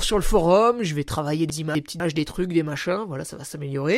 sur le forum. Je vais travailler des petites images, des trucs, des machins. Voilà, ça va s'améliorer.